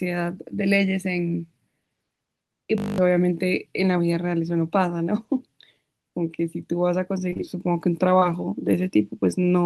universidad de leyes en, y obviamente en la vida real eso no pasa, ¿no? Como que si tú vas a conseguir, supongo que un trabajo de ese tipo, pues no,